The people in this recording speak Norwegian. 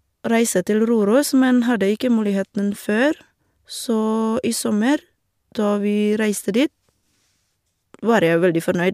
reise til Røros, men hadde ikke muligheten før, så i sommer, da vi reiste dit, var jeg veldig fornøyd,